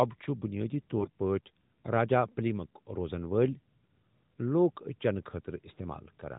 چھِ بنیٲدی طور پٲٹھۍ راجاپلیامٕک روزَن وٲلۍ لوک چیٚنہٕ خٲطرٕ استعمال کران۔